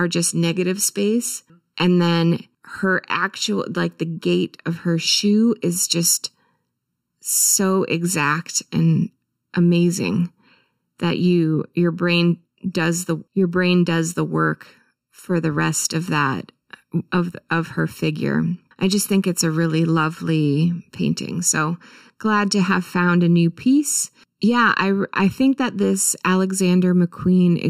are just negative space, and then her actual, like the gait of her shoe is just so exact and amazing that you your brain does the your brain does the work for the rest of that of of her figure. I just think it's a really lovely painting. So glad to have found a new piece. Yeah, I I think that this Alexander McQueen